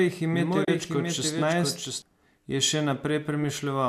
Ne more jih imeti več kot šestnajst, je še naprej premišljeval.